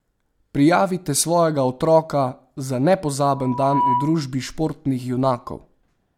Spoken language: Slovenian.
Prijavite svojega otroka za nepozaben dan v družbi športnih junakov!